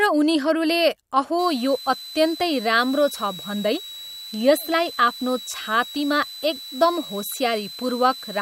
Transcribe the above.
उनीहरूले, अहो यो अत्यन्तै राम्रो छ भन्दै, यसलाई आफ्नो छातीमा एकदम होसियारीपूर्वक